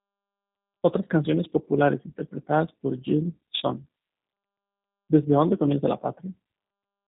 Otras canciones populares interpretadas por Jil son "¿Desde dónde comienza la Patria?